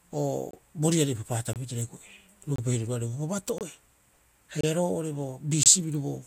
Oo bo riari paatapitee hioko'i ruupe hiruroarei, bo bato'e haia roo'ore boo biisi biru,